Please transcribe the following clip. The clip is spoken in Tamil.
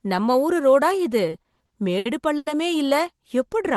நம்ம ஊரு ரோடா இது மேடு பள்ளமே இல்ல! எப்புட்றா!